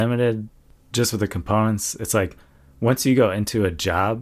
limited just with the components. It's like once you go into a job